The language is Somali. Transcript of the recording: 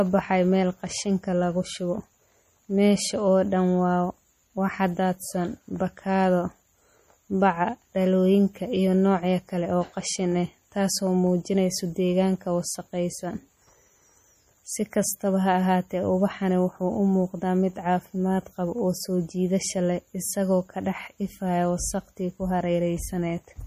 baxay meel qashanka lagu shubo. Meesha oo dhan waa waxa daadsoon bakkaada, bacca, dhalluyinka iyo noocya kale oo qashane taasoo muujineysu deegaanka waa saqaysan. Si kastaba ha ahaatee, ubaxanay wuxuu u muuqda mid caafimaad qab oo sujiidayaasha la isagoo ka dhax ifa ay waqti ku hareeraysaneed.